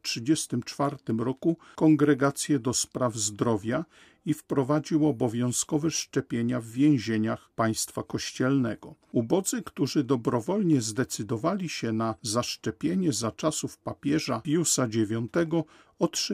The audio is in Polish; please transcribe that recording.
roku Kongregację do Spraw Zdrowia i wprowadził obowiązkowe szczepienia w więzieniach państwa kościelnego. Ubodzy, którzy dobrowolnie zdecydowali się na zaszczepienie za czasów papieża Piusa IX,